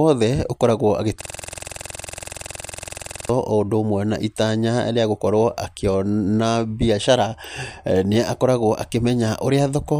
wothe ũkoragwo agĩtabania o ũndũ ũmwe na itanya rĩa gũkorwo akĩona biacara, nĩ akoragwo akĩmenya ũrĩa thoko